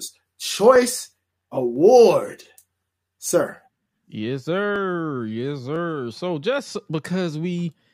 choice award, sir. Yes, sir. Yes, sir. So just because we